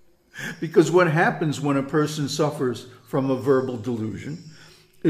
because what happens when a person suffers from a verbal delusion